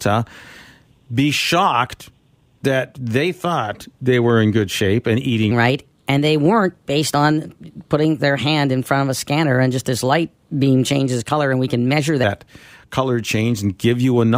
be shocked that they thought they were in good shape and eating right, and they weren't based on putting their hand in front of a scanner and just this light beam changes color, and we can measure that color change and give you a